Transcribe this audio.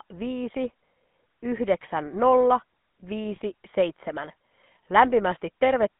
9057. Lämpimästi tervetuloa